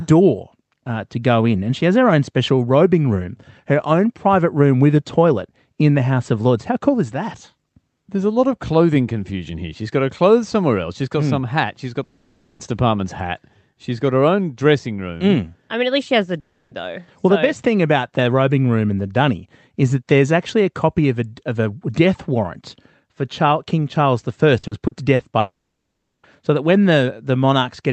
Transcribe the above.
door. Uh, to go in, and she has her own special robing room, her own private room with a toilet in the House of Lords. How cool is that? There's a lot of clothing confusion here. She's got her clothes somewhere else. She's got mm. some hat. She's got department's hat. She's got her own dressing room. Mm. I mean, at least she has the though. Well, so. the best thing about the robing room and the dunny is that there's actually a copy of a, of a death warrant for Charles, King Charles I, who was put to death by so that when the, the monarch's